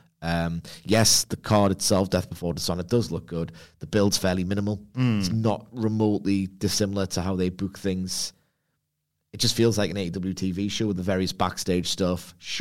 Um, yes, the card itself, Death Before it does look good. The build's fairly minimal. Mm. It's not remotely dissimilar to how they book things. It just feels like an AEW TV show with the various backstage stuff